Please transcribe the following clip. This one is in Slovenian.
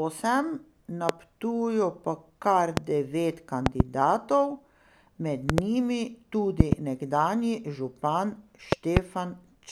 osem, na Ptuju pa kar devet kandidatov, med njimi tudi nekdanji župan Štefan